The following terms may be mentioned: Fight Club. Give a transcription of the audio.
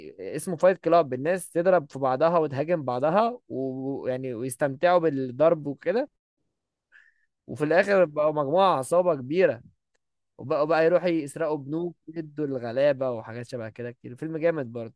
اسمه فايت كلاب الناس تضرب في بعضها وتهاجم بعضها ويعني ويستمتعوا بالضرب وكده وفي الاخر بقوا مجموعة عصابة كبيرة وبقوا بقى يروحوا يسرقوا بنوك يدوا الغلابة وحاجات شبه كده كتير الفيلم جامد برضه